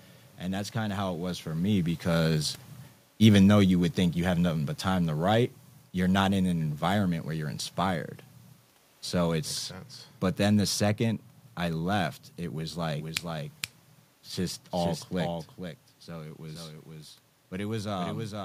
and that's kind of how it was for me because even though you would think you have nothing but time to write, you're not in an environment where you're inspired. So it's, but then the second I left, it was like just all clicked. So it was, but it was, um,